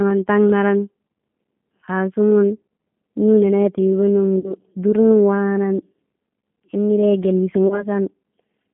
taŋ naran aasuŋun n̰uu nenee tiigunuŋgu dur nun waanan, nimiree gelii sun wasan